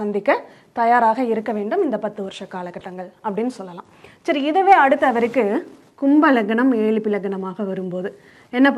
சந்திக்க தயாராக இருக்க வேண்டும் இந்த பத்து வருஷ காலகட்டங்கள் அப்படின்னு சொல்லலாம் சரி இதுவே அடுத்து அவருக்கு கும்ப லக்னம் ஏழிப்பு லக்னமாக வரும்போது என்ன